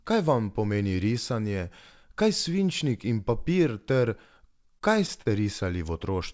Kaj vam pomeni risanje, kaj svinčnik in papir ter kaj ste risali v otroštvu?